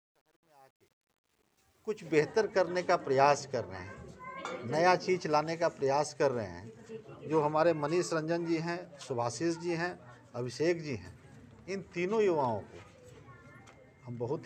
शहर में आके कुछ बेहतर करने का प्रयास कर रहे हैं नया चीज लाने का प्रयास कर रहे हैं जो हमारे मनीष रंजन जी हैं सुभाषिष जी हैं अभिषेक जी हैं इन तीनों युवाओं को हम बहुत